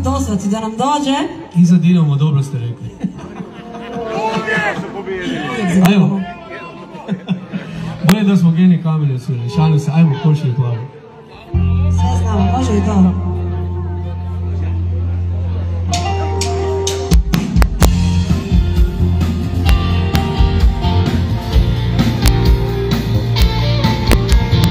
dozvati da nam dođe. I za Dinamo, dobro ste rekli. ajmo. Bolje da smo geni kamene su, šalim se, ajmo košulju plavu. Sve znamo, može i to.